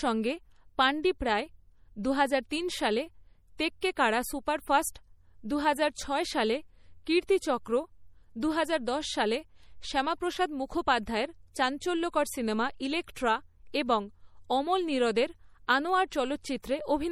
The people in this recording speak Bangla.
সঙ্গে পান্ডিপড়াই, দু হাজার তিন সালে তেক্কেকাড়া সুপারফাস্ট, দু হাজার ছয় সালে কীর্তিচক্র, দু হাজার দশ সালে শ্যামাপ্রসাদ মুখোপাধ্যায়ের চাঞ্চল্যকর সিনেমা ইলেক্ট্রা এবং অমল নীরোদের আনোয়ার চলচ্চিত্রতে অভিনয়